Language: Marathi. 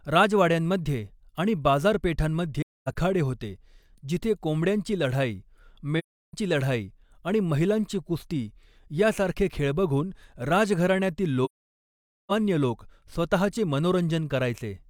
राजवाड्यांमध्ये आणि बाजारपेठांमध्ये आखाडे होते जिथे कोंबड्यांची लढाई, मेंढ्याची लढाई आणि महिलांची कुस्ती, यासारखे खेळ बघून राजघराण्यातील लोक सामान्य लोक स्वतःचे मनोरंजन करायचे.